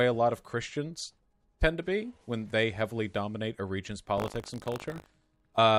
a lot of Christians tend to be when they heavily dominate a region's politics and culture.